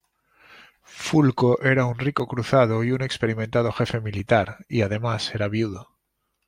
Fulco era un rico cruzado y un experimentado jefe militar, y además era viudo.